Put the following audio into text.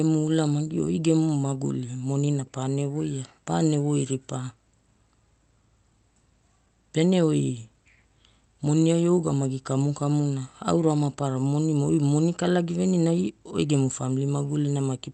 gemu ulamagi, oi gemu maguli monina paene voia, paene voi ripaa. Pene oi moniai ougamagi kamukamuna, aura maparara monimo, oi moni kalagi veninai oi gemu family magulina maki